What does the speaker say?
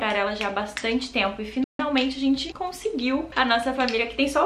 pra ela já há bastante tempo e finalmente a gente conseguiu a nossa família, que tem só